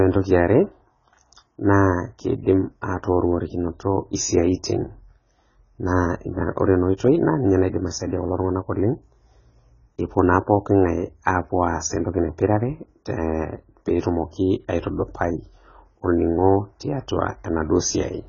entoki eare, naa keidim atoworikinoto isiaitin. Na Ore ena oitoi na ninye naidim aisaidia kulo tung'anak oleng' epuo na pooking'ae apuo aas entoki naipirare te petumoki aitudupai olning'o tiatua enaduo siai.